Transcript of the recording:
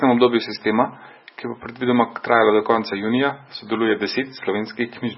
obdobju sistema, ki bo predvidoma trajalo do konca junija, sodeluje deset slovenskih